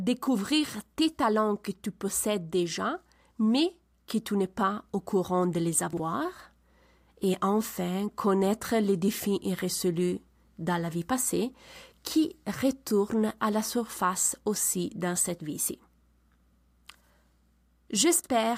découvrir tes talents que tu possèdes déjà, mais que tu n'es pas au courant de les avoir, et enfin connaître les défis irrésolus dans la vie passée qui retourne à la surface aussi dans cette vie-ci. J'espère